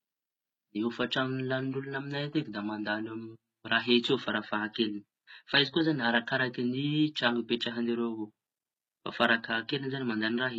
ny hofa-traño lañy olo amiñay atiky da mandañy eo amy iray hetsy eo fara fahakeliñy. Fa izy koa zañy araky ny traño hipetrahan-dreo avao. Fa farafahakeliñy zañy mandañy iray